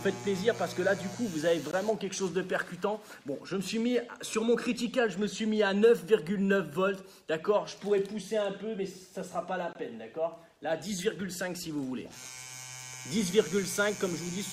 faites plaisir parce que là, du coup, vous avez vraiment quelque chose de percutant. Bon, je me suis mis, sur mon critical, je me suis mis à 9,9 volts. D'accord Je pourrais pousser un peu, mais ça sera pas la peine. D'accord Là, 10,5 si vous voulez. 10,5, comme je vous dis, sur